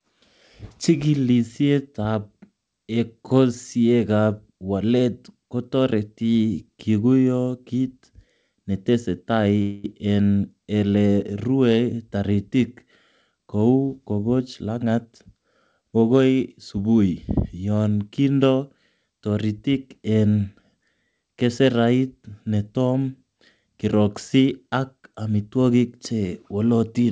Chigilisiet ab ekosiekab waleet kotoreti kiguyo kit netesetai en ele rue taritik, kou koboch langat bokoi subui, yon kindo toritik en keserait netom kiroksii ak amitwogik che wolotin.